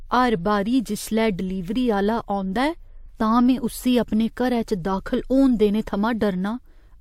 हर बारी जिसलै डलीवरी आह्‌ला औंदा ऐ, तां में उस्सी अपने घरै च दाखल होन देने थमां डरना आं।